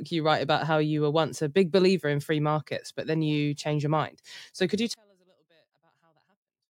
you write about how you were once a big believer in free markets, but then you changed your mind. So, could you tell us a little bit about how that happened?